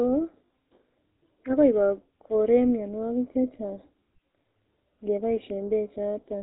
akoi korek mionwogik chechang ngeboisien bechoton